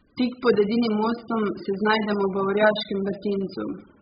Tik pod edinim mostom se znajdemo v orjaškem vrtincu.